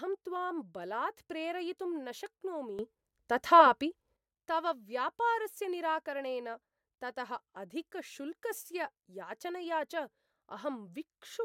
अहं त्वां बलात् प्रेरयितुं न शक्नोमि, तथापि तव व्यापारस्य निराकरणेन, ततः अधिकशुल्कस्य याचनया च अहं विक्षुब्धः।